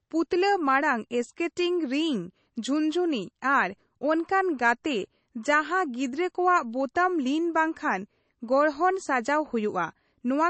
ᱯᱩᱛᱞᱟᱹ ᱢᱟᱲᱟᱝ ᱮᱥᱠᱮᱴᱤᱧ ᱨᱤᱱᱧ, ᱡᱷᱩᱱᱡᱷᱩᱱᱤ ᱟᱨ ᱚᱱᱠᱟᱱ ᱜᱟᱛᱮ ᱡᱟᱦᱟ ᱜᱤᱫᱽᱨᱟᱹ ᱠᱚᱣᱟᱜ ᱵᱚᱛᱟᱢ ᱞᱤᱱ ᱵᱟᱝᱠᱷᱟᱱ ᱜᱚᱨᱦᱚᱱ ᱥᱟᱡᱟᱣ ᱦᱚᱭᱩᱜᱼᱟ, ᱱᱚᱣᱟ